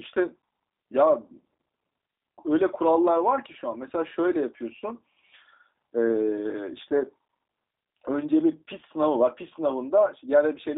İşte ya öyle kurallar var ki şu an. Mesela şöyle yapıyorsun. E, işte önce bir pist sınavı var. Pist sınavında işte yerde bir şeyler